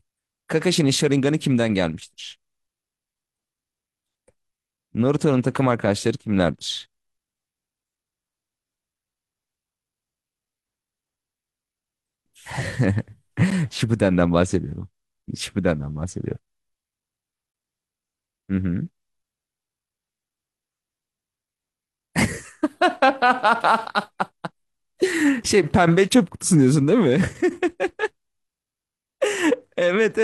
Kakashi'nin Sharingan'ı kimden gelmiştir? Naruto'nun takım arkadaşları kimlerdir? Shippuden'den bahsediyorum. Shippuden'den bahsediyorum. Hı hı. Şey pembe çöp kutusu diyorsun değil mi? Evet